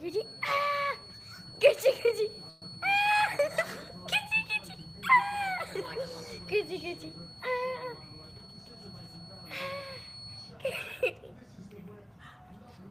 kirti. Ah! Kirti kirti. Ah! Kirti kirti. Ah! Kirti kirti.